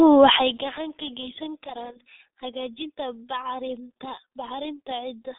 waxay gacan ka geysan karaan hagaajinta bacrinta